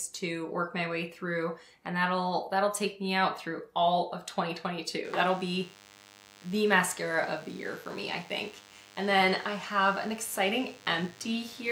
to work my way through and that'll, that'll take me out through all of 2022. That'll be the mascara of the year for me, I think. And then I have an exciting empty here,